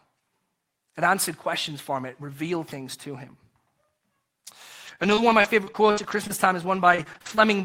It answered questions for him, it revealed things to him. Another one of my favorite quotes at Christmas time is one by Fleming